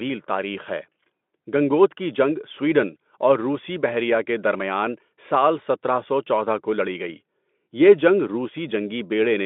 طویل تاریخ ہے۔ گنگوت کی جنگ سویڈن اور روسی بحریہ کے درمیان سال سترہ سو چودہ کو لڑی گئی۔ یہ جنگ روسی جنگی بیڑے نے